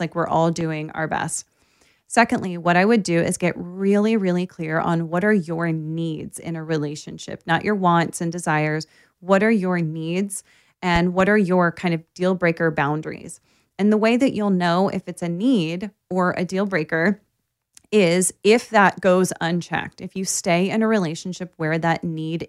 like we're all doing our best. Secondly, what I would do is get really, really clear on what are your needs in a relationship, not your wants and desires. What are your needs and what are your kind of deal breaker boundaries? And the way that you'll know if it's a need or a deal breaker is if that goes unchecked, if you stay in a relationship where that need